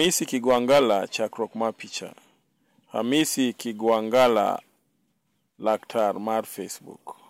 Hamisi kigwangalla chakruok mar picha, Hamisi Kigwangala/Laktar mar facebook